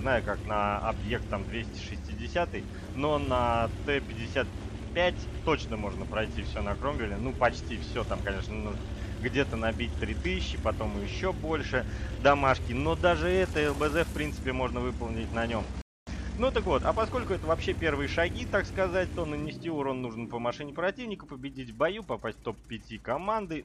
знаю, как на объект там 260, но на Т-55 точно можно пройти все на Кромвеле, ну, почти все там, конечно, ну, где-то набить 3000, потом еще больше домашки. Но даже это ЛБЗ, в принципе, можно выполнить на нем. Ну так вот, а поскольку это вообще первые шаги, так сказать, то нанести урон нужно по машине противника, победить в бою, попасть в топ-5 команды,